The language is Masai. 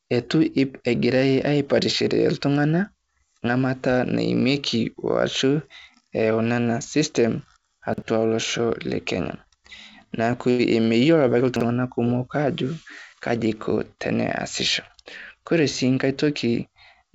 Eitu egirai aipatishore iltung`anak lamata naimieki aashu eyauni ena system atua olosho le Kenya. Niaku imeyiolo apake iltung`anak kumok aajo kaji iko teneasisho. Ore sii enkae toki